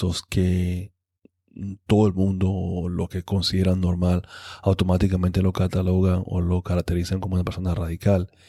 que todo el mundo o lo que consideran normal automáticamente lo catalogan o lo caracterizan como una persona radical.